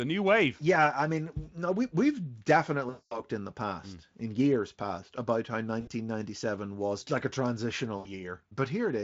the new wave. Yeah, I mean, no, we we've definitely talked in the past, mm. in years past, about how 1997 was like a transitional year, but here it